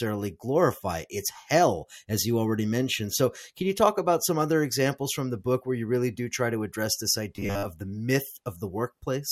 necessarily glorify. It's hell, as you already mentioned. So, can you talk about some other examples from the book where you really do try to address this idea of the myth of the workplace?